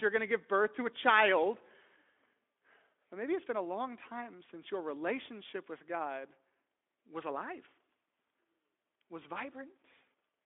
you're going to give birth to a child, but maybe it's been a long time since your relationship with God was alive, was vibrant.